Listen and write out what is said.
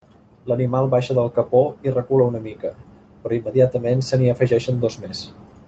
L'animal baixa del capó i recula una mica, però immediatament se n'hi afegeixen dos més.